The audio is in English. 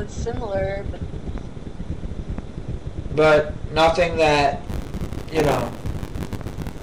that's similar, but. But nothing that, you know.